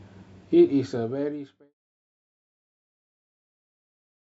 it is a very special gift which I will treasure